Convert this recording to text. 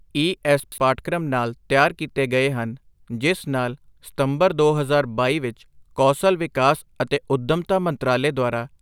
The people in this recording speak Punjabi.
ਈ ਐੱਸ ਪਾਠਕ੍ਰਮ ਨਾਲ ਤਿਆਰ ਕੀਤੇ ਗਏ ਹਨ, ਜਿਸ ਨਾਲ ਸਤੰਬਰ ਦੋ ਹਜ਼ਾਰ ਬਾਈ ਵਿੱਚ ਕੌਸਲ ਵਿਕਾਸ ਅਤੇ ਉੱਦਮਤਾ ਮੰਤਰਾਲੇ ਦੁਆਰਾ